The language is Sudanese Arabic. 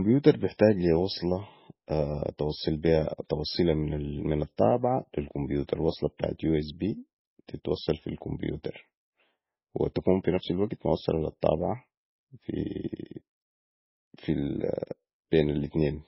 الكمبيوتر بحتاج لي وصله توصلا بيها توصلا من الطابعه لي الكمبيوتر وصله بتاعت usb تتوصل في الكمبيوتر وتكون في نفس الوكت موصلا لي الطابعه بين الاتنين